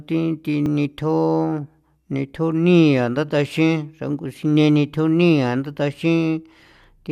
thi thi nitjo nitjo nii yaa nda taxin xra ngusi neni nitjo niia nda taxin